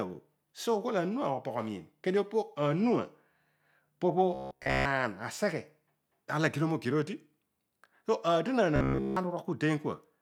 sa ughol anoah opoghol miim kedio anoah pobho enaan aseghe arol agirom ogir odi. Aadomaan amem olo ana urol kua udeiy kua